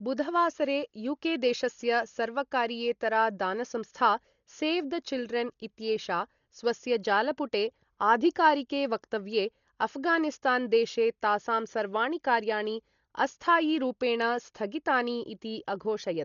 बुधवासरे, यूके देशस्य सर्वकारीयेतरा दानसंस्था 'सेव् द चिल्ड्रेन्' इत्येषा स्वस्य जालपुटे आधिकारिके वक्तव्ये, अफगानिस्तान् देशे तासां सर्वाणि कार्याणि अस्थायीरूपेण स्थगितानि इति अघोषयत्।